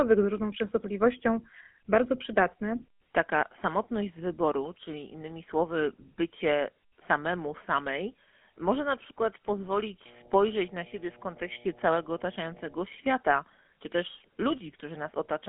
z różną częstotliwością, bardzo przydatne taka samotność z wyboru, czyli innymi słowy, bycie samemu, samej, może na przykład pozwolić spojrzeć na siebie w kontekście całego otaczającego świata, czy też ludzi, którzy nas otaczają,